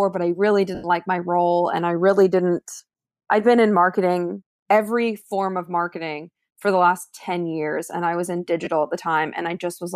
for, but I really didn't like my role. And I really didn't, I'd been in marketing, every form of marketing for the last 10 years. And I was in digital at the time. And I just was